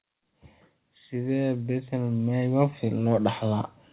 Sidee baa Bethlem myopathy loo dhaxlaa?